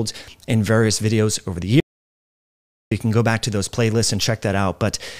in various videos over the years. you can go back to those playlists and check that out. But